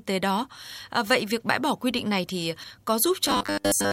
tế đó. À, vậy việc bãi bỏ quy định này thì có giúp cho các cơ sở y